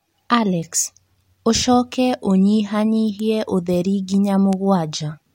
Alex, ũcoke ũnyihanyihie ũtheri nginya mũgwanja.